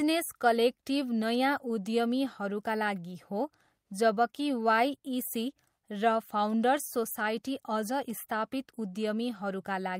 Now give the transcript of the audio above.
business collective नयाँ उद्यमीहरूका लागि हो जबकि वाइइसी र फाउन्डर्स सोसाइटी अझ स्थापित उद्यमीहरूका